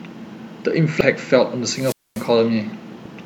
the influx impact felt on the economy